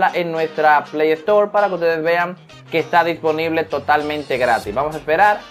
en nuestra Play Store para que ustedes vean que está disponible totalmente gratis. Vamos a esperar,